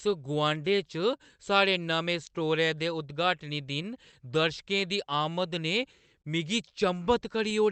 गुआंढै च साढ़े नमें स्टोरै दे उद्‌घानी दिन दर्शकें दी आमद ने मिगी चंभत करी